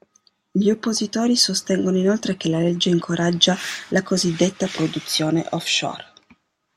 Gli oppositori sostengono inoltre che la legge incoraggia la cosiddetta "produzione offshore".